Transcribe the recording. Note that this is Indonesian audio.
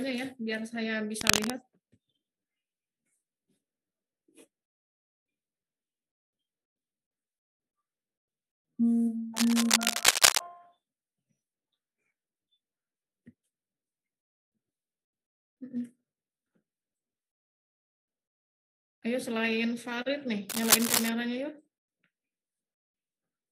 ya, biar saya bisa lihat. Hmm. Ayo selain Farid nih, nyalain kameranya yuk.